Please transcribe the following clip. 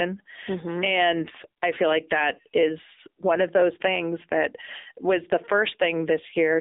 Mm-hmm. And I feel like that is one of those things that was the first thing this year